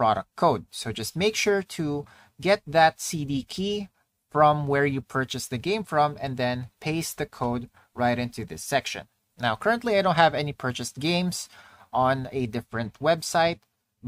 product code. So just make sure to get that CD key from where you purchased the game from and then paste the code right into this section. Now, currently I don't have any purchased games on a different website,